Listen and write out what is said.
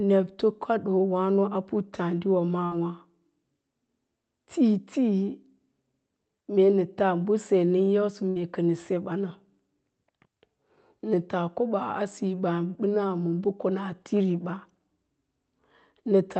nebto kaɗoowáno a puttáádi wa maawá, tiitii mee nə taa mbəseyaa u nən yausə mee kə ne sə ɓanə, nə taa koɓaaɓəna a siiɓabəna bəkona tiriba, nə taa